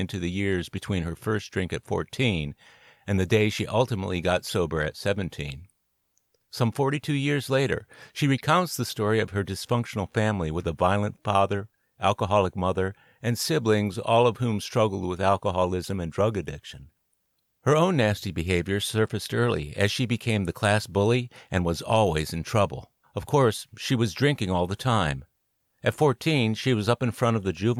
into the years between her first drink at 14 and the day she ultimately got sober at 17. Some 42 years later, she recounts the story of her dysfunctional family with a violent father, alcoholic mother, and siblings, all of whom struggled with alcoholism and drug addiction. Her own nasty behavior surfaced early as she became the class bully and was always in trouble. Of course, she was drinking all the time. At 14, she was up in front of the juvenile